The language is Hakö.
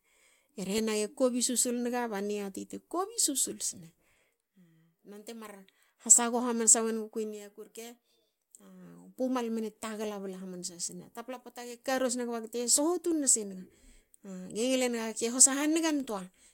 e rhe na ge kobi susul nga ba niati te kobi susul sne. Non te mar sagho hamansa wonguku i niaku rke. Pumal mne tagla bla hamansa sne. tapla poata, ge karos nga bte sho tun nasinga. Ge ngil enga gake hosa hange ntoa.